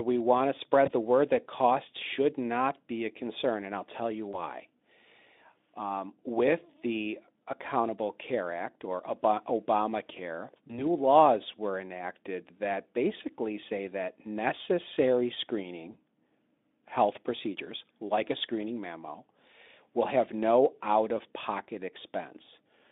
we want to spread the word that cost should not be a concern, and I'll tell you why. Um, with the Accountable Care Act or Ob- Obamacare, new laws were enacted that basically say that necessary screening, health procedures like a screening mammo, will have no out of pocket expense.